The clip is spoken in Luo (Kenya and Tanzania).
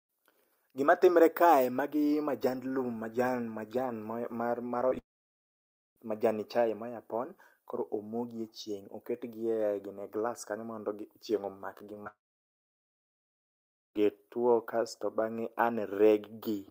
Gimatimre kae, magi majand lum majan majan mar mar majani chai moyapon, koro omogi e chieng', oketgi e gine glass kanyo mondo chieng' omakgi gitwo kasto bang'e an reg gi